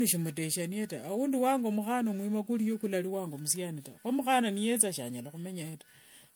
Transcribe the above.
nisimuteshiana ta, aundi wavumukhana mwima kulio kwalali wavumusiani ta. Kho mukhana niyetha sanyala khumenyayo ta.